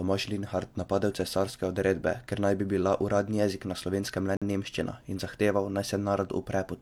Tomaž Linhart napadel cesarske odredbe, ker naj bi bila uradni jezik na Slovenskem le nemščina, in zahteval, naj se narod upre